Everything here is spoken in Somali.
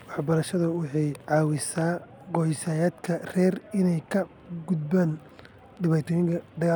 Waxbarashadu waxay caawisaa qoysaska rer inay ka gudbaan dhibaatooyinka